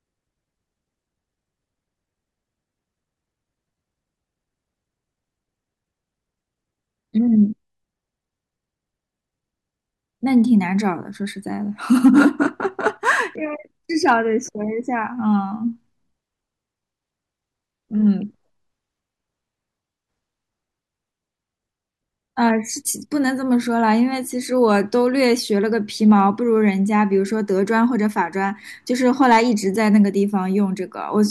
嗯，那你挺难找的，说实在的，因为至少得学一下。嗯嗯。啊，是其不能这么说了，因为其实我都略学了个皮毛，不如人家，比如说德专或者法专，就是后来一直在那个地方用这个。我虽